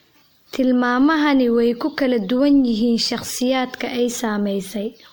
Tilmaamahani way ku kala duwan yihiin shakhsiyaadka ay saamaysay.